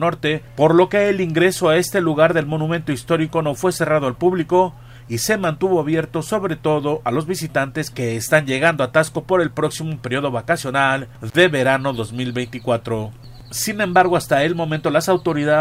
Norte, por lo que el ingreso a este lugar del monumento histórico no fue cerrado al público, y se mantuvo abierto sobre todo a los visitantes que están llegando a Tasco por el próximo periodo vacacional de verano 2024. Sin embargo, hasta el momento las autoridades